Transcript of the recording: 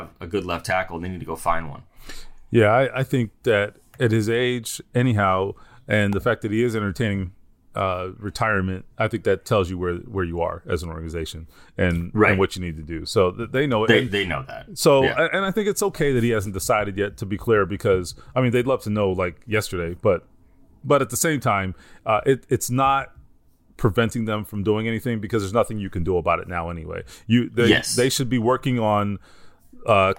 a good left tackle. They need to go find one. Yeah, I, I think that at his age, anyhow, and the fact that he is entertaining uh, retirement, I think that tells you where where you are as an organization and, right. and what you need to do. So th- they know they, they know that. So yeah. and I think it's okay that he hasn't decided yet. To be clear, because I mean they'd love to know like yesterday, but but at the same time, uh, it, it's not preventing them from doing anything because there's nothing you can do about it now anyway. You they, yes. they should be working on uh,